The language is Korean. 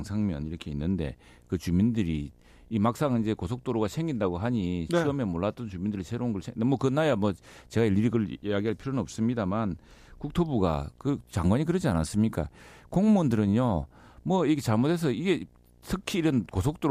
강상면 이렇게 있는데 그 주민들이 이 막상 이제 고속도로가 생긴다고 하니 네. 처음에 몰랐던 주민들이 새로운 걸 너무 뭐 그나야 뭐 제가 일일이 그걸 이야기할 필요는 없습니다만 국토부가 그 장관이 그러지 않았습니까? 공무원들은요 뭐 이게 잘못해서 이게 특히 이런 고속도로